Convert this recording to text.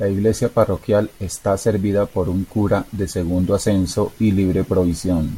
La Iglesia parroquial está servida por un cura de segundo ascenso y libre provisión.